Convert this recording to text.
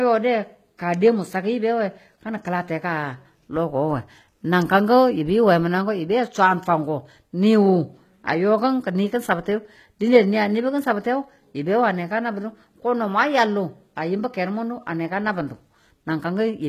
yode kade ng chak yibe nge kana kilade lo ko we nan kangu yibiyu we minangu yibi a chan fanko niwu a yokin ki̱ nidu chambu dine ni a nibu chabte yibe wu a neka nabdu kono mwa yaldu, a yimbu kerunu neka nabnu na kan yibi